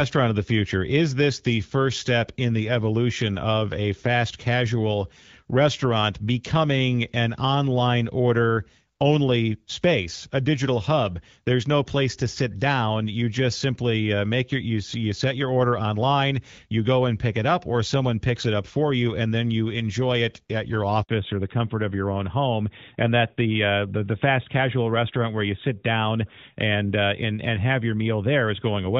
restaurant of the future, is this the first step in the evolution of a fast casual restaurant becoming an online order? only space, a digital hub. There's no place to sit down. You just simply uh, make your you you set your order online. You go and pick it up, or someone picks it up for you, and then you enjoy it at your office or the comfort of your own home. And that the uh, the, the fast casual restaurant where you sit down and uh, and and have your meal there is going